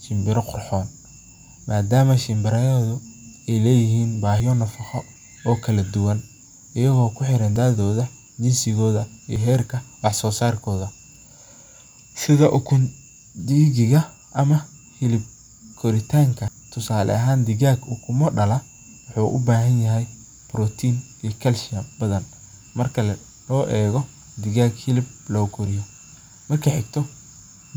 kuwo Qurxoon, ayago kuxiran daadooda ama kuwa Qurxoon, tusaale ahaan digaaga,